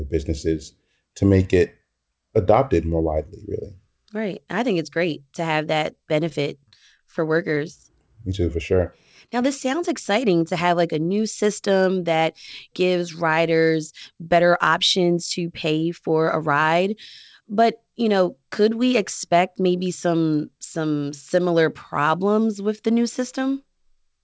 businesses, to make it adopted more widely, really. Right. I think it's great to have that benefit for workers. Me too, for sure. Now, this sounds exciting to have like a new system that gives riders better options to pay for a ride. But, you know, could we expect maybe some some similar problems with the new system?